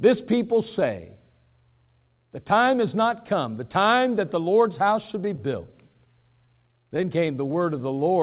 This people say, The time is not come, the time that the Lord's house should be built. Then came the word of the Lord